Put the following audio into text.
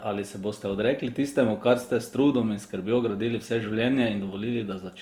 Ali se boste odrekli tistemu, kar ste s trudom in skrbjo gradili vse življenje, in dovolili, da